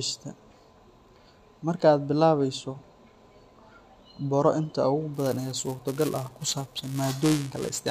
dubista. Marka aad bilaabayso, baro inta ugu badan ee suurtagal ah oo ku saabsan maaddooyinka la